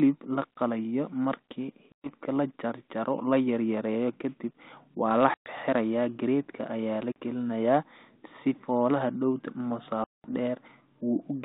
hilib la qalayo markii hilibka la jarjaro la yaryareeyo kadib waa la xirxirayaa crate ka ayaa la galinayaa ,si foola hadhoow dambe musaafa dheer uu u